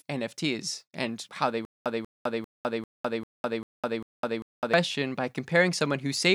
NFTs and how they question by comparing someone who saves